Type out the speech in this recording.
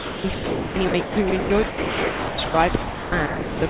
safe it is. Anyway, hope you enjoyed. Please rate, comment, subscribe. And I love